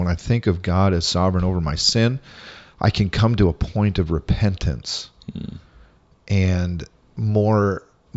I think of God as sovereign over my sin, I can come to a point of repentance mm. and more